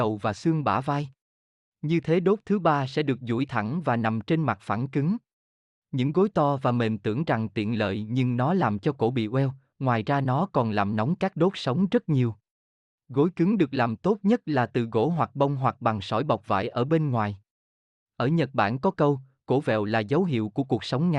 đầu và xương bả vai. Như thế đốt thứ ba sẽ được duỗi thẳng và nằm trên mặt phẳng cứng. Những gối to và mềm tưởng rằng tiện lợi nhưng nó làm cho cổ bị queo, ngoài ra nó còn làm nóng các đốt sống rất nhiều. Gối cứng được làm tốt nhất là từ gỗ hoặc bông hoặc bằng sỏi bọc vải ở bên ngoài. Ở Nhật Bản có câu, cổ vẹo là dấu hiệu của cuộc sống